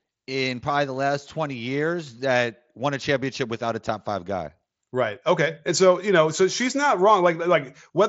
in probably the last 20 years that won a championship without a top five guy. Right. Okay. And so, you know, so she's not wrong. Like, like whether